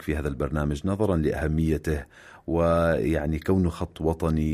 في هذا البرنامج نظرا لاهميته ويعني كونه خط وطني